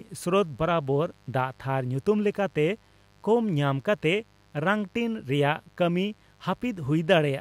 ᱥᱨᱳᱛᱵᱚᱨᱟᱵᱚᱨ ᱫᱟᱜᱛᱷᱟᱨ ᱧᱩᱛᱩᱢ ᱞᱮᱠᱟᱛᱮ ᱠᱚᱢ ᱧᱟᱢ ᱠᱟᱛᱮᱜ ᱨᱟᱝᱴᱤᱱ ᱨᱮᱭᱟᱜ ᱠᱟᱹᱢᱤ ᱦᱟᱹᱯᱤᱫ ᱦᱩᱭ ᱫᱟᱲᱮᱭᱟᱜ